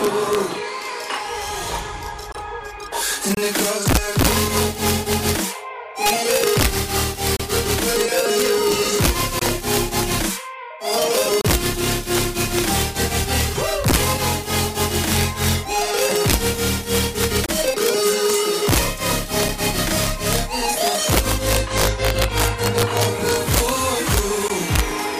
Ooh. And it goes like ooh.